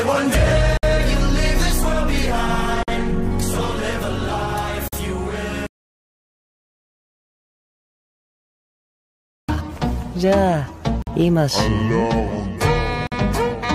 one day you'll leave this world behind So live a life you will remember